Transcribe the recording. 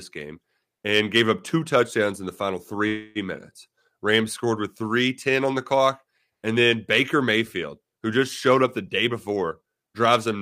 game. And gave up two touchdowns in the final three minutes. Rams scored with 310 on the clock. And then Baker Mayfield, who just showed up the day before, drives them